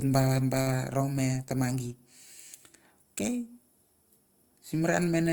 b avat ba rongme e tama gi. Ok sim ra namene